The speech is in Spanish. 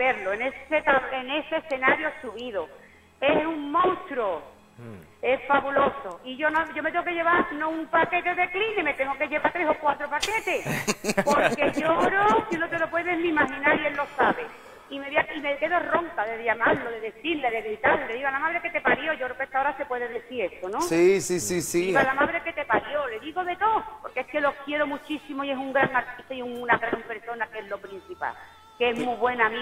verlo, en ese, en ese escenario subido. Es un monstruo, mm. es fabuloso. Y yo no, yo me tengo que llevar no un paquete de clean, me tengo que llevar tres o cuatro paquetes, porque lloro si no te lo puedes ni imaginar y él lo sabe y me, quedo ronca de llamarlo, de decirle, de gritarle. Digo, a la madre que te parió, yo creo que hasta ahora se puede decir esto, ¿no? Sí, sí, sí, sí. Digo, a la madre que te parió, le digo de todo, porque es que los quiero muchísimo y es un gran artista y una gran persona que es lo principal, que es muy buen amigo